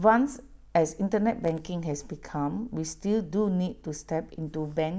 once as Internet banking has become we still do need to step into bank